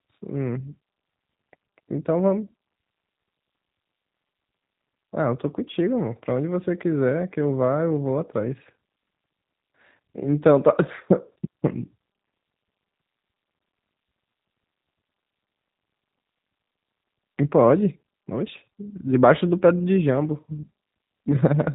Hum, Então vamos. Ah, eu tô contigo, amor. Pra onde você quiser que eu vá, eu vou atrás. Então tá. Pode. Oxe. Debaixo do pé de jambo.